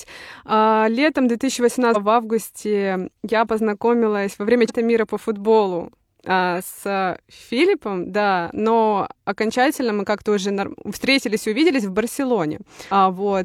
А, летом 2018 в августе, я познакомилась во время мира по футболу а, с Филиппом, да, но окончательно мы как-то уже нар... встретились и увиделись в Барселоне. А, вот,